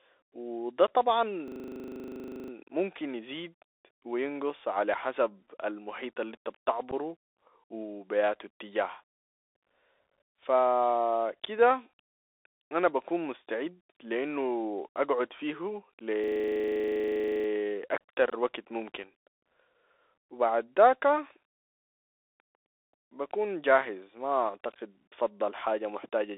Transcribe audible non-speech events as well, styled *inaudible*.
و ده طبعا ممكن يزيد و ينقص على حسب المحيط الانت بتقبرو و بي ياتو اتجاه، ف- *hesitation* كده انا بكون مستعد لي انو اقعد فيهو لي أكتر وقت ممكن و بعد داك بكون جاهز، ما اعتقد فضل حاجة محتاجة